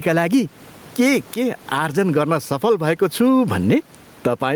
लागि के के आर्जन गर्न सफल भएको छु भन्ने तपाईँले